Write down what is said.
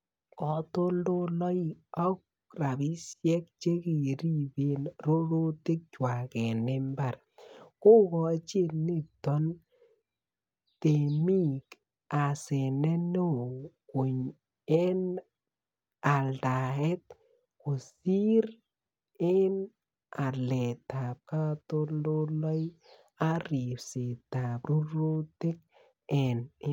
kotoldolaik okra ishek chekikolen rurutik chwak en imbar kokochin niton tiemik asenet neo en aldaet kosir alet ab kotoldolaik ak ribset ab rurutik en